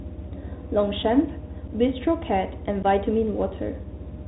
Longchamp Bistro Cat and Vitamin Water